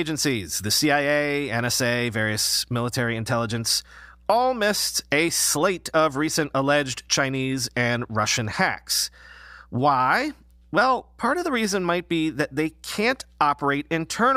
agencies, the CIA, NSA, various military intelligence, all missed a slate of recent alleged Chinese and Russian hacks. Why? Well, part of the reason might be that they can't operate internally